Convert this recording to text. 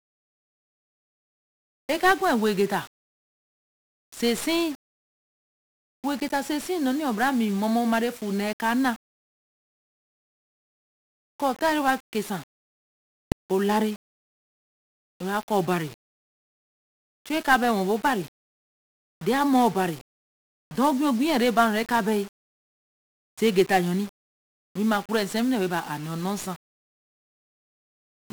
eka gwa e-é-wo egeta so síe ē-wo geta so sie nu ní bara mi mur mur ma re fu rie ba na, ko te wa ke ser olare re wa ka obarí chu e ka baí wen bo obarí, dan a nur obari, dan okpi okpí re bar ru eka baí oso ege ta yon ni, wi ma ku re sie wine wen a ne or nu nsan,